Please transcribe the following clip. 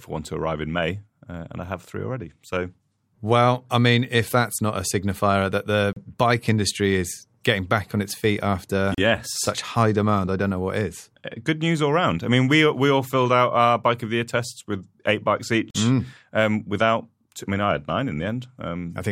for one to arrive in May, uh, and I have three already. So. Well, I mean, if that's not a signifier that the bike industry is getting back on its feet after yes. such high demand. I don't know what is. Uh, good news all round. I mean, we we all filled out our bike of the year tests with eight bikes each, mm. um, without. I mean, I had nine in the end. Um, I think